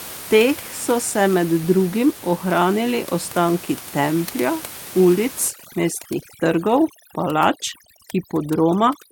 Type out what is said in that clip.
teh so se med drugim ohranili ostanki templja, ulic, mestnih trgov, palač, hipodroma,